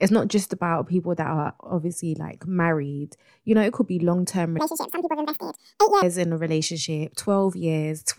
it's not just about people that are obviously like married. You know, it could be long term relationships. Some people have invested eight years in a relationship, 12 years,